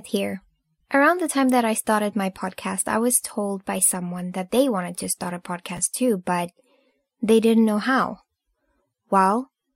here. Around the time that I started my podcast, I was told by someone that they wanted to start a podcast too, but they didn't know how. Well,